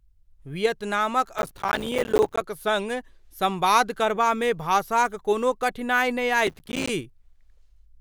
वियतनामक स्थानीय लोकक सङ्ग संवाद करबामे भाषाक कोनो कठिनाइ आयत की ?